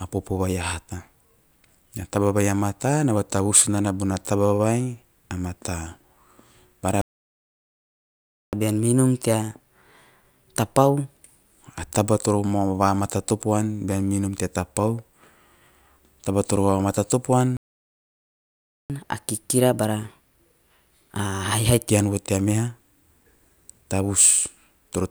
popo vai a hata, a taba vai a mata na vatavus nana bona taba vai a mata. Bava bean mei nom tea tapa a taba toro vamatatopo an bean mei nom tea to pau, a taba toro vamatatopo an a kikira bara a haihai vo tea meha toro